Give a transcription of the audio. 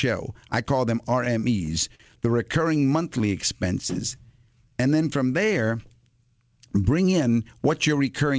show. I call them RMEs, the recurring monthly expenses. And then from there, bring in what's your recurring